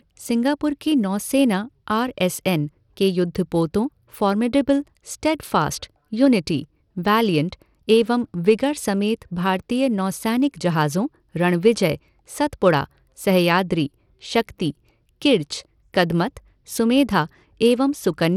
Singapore की नौसेना R S N के युद्धपोतों फ़ॉर्मिडेबल, स्टेडफ़ास्ट, युनिटी, वैलिएण्ट एवं विगर समेत भारतीय नौसैनिक जहाज़ों रणविजय, सतपुड़ा, सह्याद्री, शक्ति, किर्च, कदमत, सुमेधा एवं सुकन्या